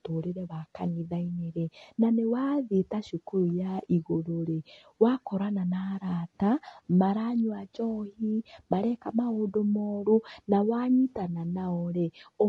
mũtũrĩre wa kanitha-inĩ rĩ, nanĩ wa thii ta cukuru ya igũrũ rĩ, wakora na arata, maranyua njohi, mareka maũndũ moru, na wanyitana nao rĩ,